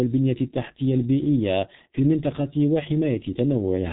والبنية التحتية البيئية في المنطقة وحماية تنوعها